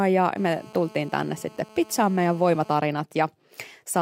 ja me tultiin tänne sitten pitsaamaan meidän voimatarinat ja